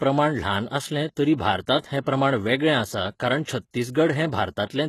प्रमाण ल्हान आसलें तरी भारतांत हें प्रमाण वेगळें आसा कारण छत्तीसगढ हें भारतांतलें